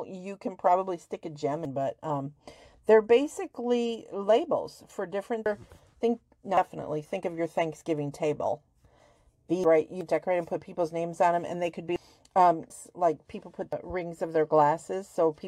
you can probably stick a gem But um, they're basically labels for different were, think, now definitely, think of your Thanksgiving table. These great. You decorate and put people's names on them. And they could be um, glass, like people put the rings of their glasses so people